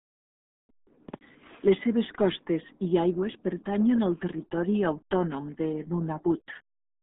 Les seves costes i aigües pertanyen al territori autònim de Nunavut.